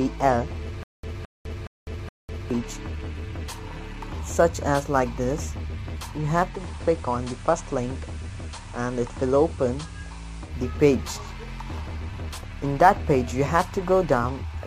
page such as like this you have to click on the first link and it will open the page in that page you have to go down